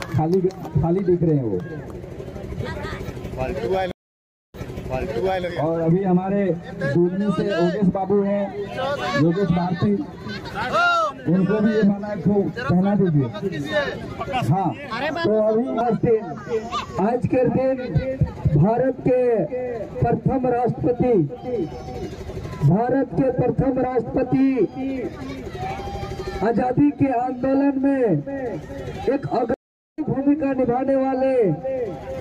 खाली खाली दिख रहे हैं वो और अभी हमारे से योगेश बाबू हैं योगेश भारती उनको भी ये माला को पहना दीजिए हाँ तो अभी आज दिन आज के दिन भारत के प्रथम राष्ट्रपति भारत के प्रथम राष्ट्रपति आजादी के आंदोलन में एक अग्रणी भूमिका निभाने वाले